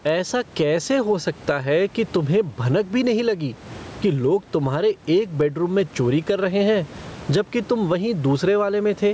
ऐसा कैसा हो सकता है कि तुम्हें भनक भी नहीं लगी कि लोग तुम्हारे एक बेडरूम में चोरी कर रहे हैं, जबकि तुम वहीं दूसरे वाले में थे?